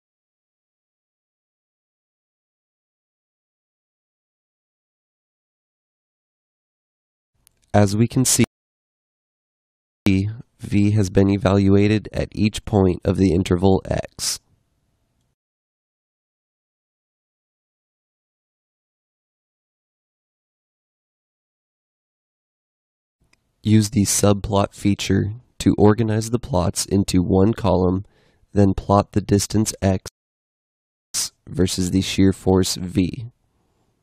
As we can see, v has been evaluated at each point of the interval x. Use the subplot feature to organize the plots into one column, then plot the distance x versus the shear force v.